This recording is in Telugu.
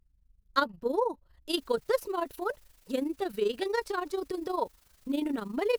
అబ్బో, ఈ కొత్త స్మార్ట్ఫోన్ ఎంత వేగంగా ఛార్జ్ అవుతుందో నేను